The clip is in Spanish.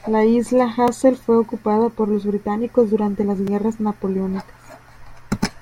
La isla Hassel fue ocupada por los británicos durante las Guerras Napoleónicas.